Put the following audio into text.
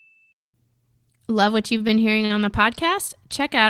Love what you've been hearing on the podcast? Check out